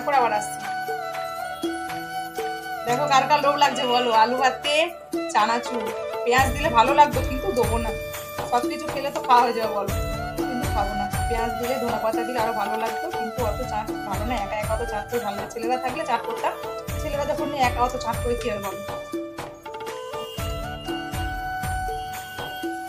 করে আবার আসছি দেখো কার কার লোভ লাগছে বলো আলু ভাতে চানাচুর পেঁয়াজ দিলে ভালো লাগতো কিন্তু দেবো না সব কিছু খেলে তো খাওয়া হয়ে যাবে বলো কিন্তু খাবো না পেঁয়াজ দিলে ধনে পাতা দিলে আরও ভালো লাগতো কিন্তু অত চাট ভালো না একা একা অত চাট করে ভালো না ছেলেরা থাকলে চাট করতাম ছেলেরা যখন একা অত চাট করে কি আর বলো